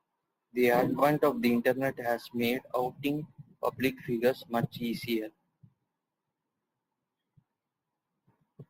The advent of the internet has made outing public figures much easier.